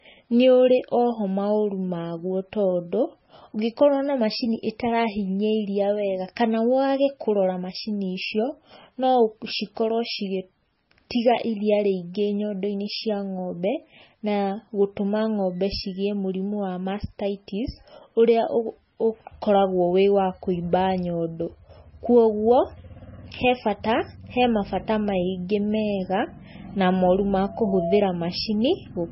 nĩ ũrĩ oho maũrũ magũo tondũ ũgĩkorwo na macĩnĩ ĩtarahĩnyĩa ĩrĩa wega, kana wage kũrora macini icio no cikorwo cigatĩga ĩrĩa rĩingĩ nyondo inĩ cia ngombe na gũtũma ngombe cigĩe mũrĩmũ wa mastaitis, ũrĩa ũkoragwo wĩ wa kũĩba nyondo kũogowo he bata he mabata maĩngĩ mega na moru ma kũhũthĩra macini